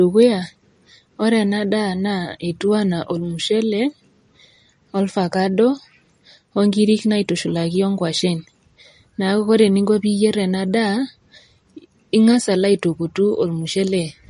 dukuya, ore ena daa naa etiu anaa ormushele, olvacado, o inkiri naitushulaki o nkwashen, neaku ore eninko pee iyier ena daa, ing'as alo aitukutu ormushele